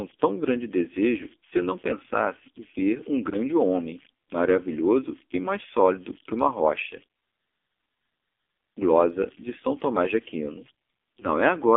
tão grande desejo se não pensasse em ver um grande homem, maravilhoso e mais sólido que uma rocha. Glosa de São Tomás de Aquino. Não é agora